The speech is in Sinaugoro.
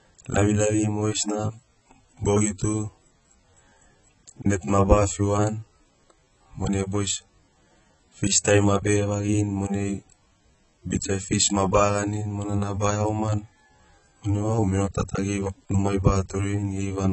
Lavilavi mogesina bogi tu net ma baga fiuani monai bois fish tari ma bege vagini monai bich ai fish ma baga ganini monana baga iagomani monai vau mero ta ta geri numai baga torerini geri